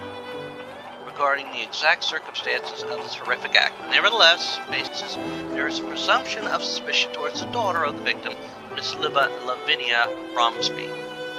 regarding the exact circumstances of this horrific act. Nevertheless, based evidences, there is a presumption of suspicion towards the daughter of the victim, Miss Liba Lavinia Bromsby.